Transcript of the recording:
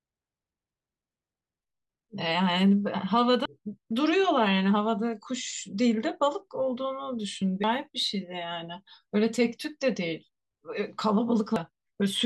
E, Yani havada duruyorlar yani havada kuş değil de balık olduğunu düşün. Bir, acayip bir şeydi yani. Öyle tek tük de değil. E, Kalabalıklarda. Böyle sürü